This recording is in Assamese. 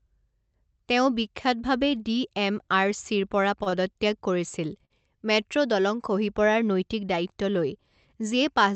তেওঁ বিখ্যাতভাৱে ডি এম আৰ চিৰ পৰা পদত্যাগ কৰিছিল মেট্ৰ' দলং খহি পৰাৰ নৈতিক দায়িত্ব লৈ, যিয়ে